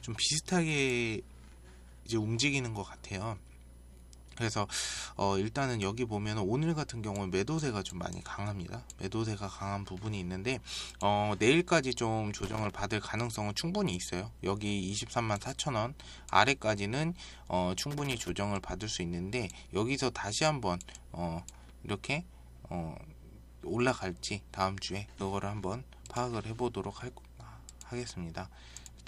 좀 비슷하게 이제 움직이는 것 같아요. 그래서 어 일단은 여기 보면 오늘 같은 경우는 매도세가 좀 많이 강합니다. 매도세가 강한 부분이 있는데 어 내일까지 좀 조정을 받을 가능성은 충분히 있어요. 여기 23만 4천 원 아래까지는 어 충분히 조정을 받을 수 있는데 여기서 다시 한번 어 이렇게 어 올라갈지 다음 주에 그거를 한번 파악을 해보도록 할, 하겠습니다.